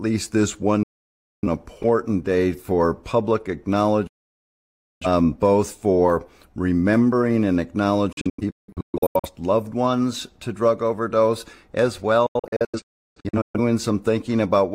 least this one important day for public acknowledgement, um, both for remembering and acknowledging people who've lost loved ones to drug overdose, as well as you know, doing some thinking about